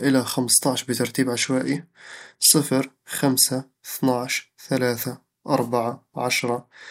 إلى خمس طاعش بترتيب عشوائي؟ صفر، خمسة، اثني عشر، ثلاثة، أربعة، عشرة،